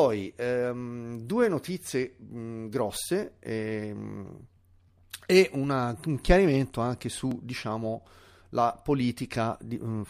Poi um, due notizie mh, mm, grosse. E, ehm, e una, un chiarimento anche su, diciamo, la politica, di, mm,